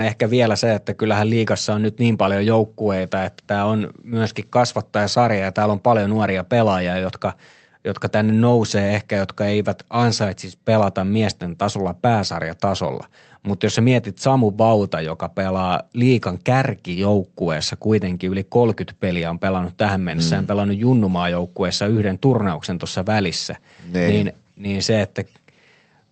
ehkä vielä se, että kyllähän liigassa on nyt niin paljon joukkueita, että tämä on myöskin kasvattajasarja ja täällä on paljon nuoria pelaajia, jotka, jotka tänne nousee ehkä, jotka eivät ansaitsisi pelata miesten tasolla pääsarjatasolla. Mutta jos sä mietit Samu Bauta, joka pelaa liikan kärkijoukkueessa kuitenkin yli 30 peliä on pelannut tähän mennessä, mm. on pelannut joukkueessa yhden turnauksen tuossa välissä, niin. niin niin se, että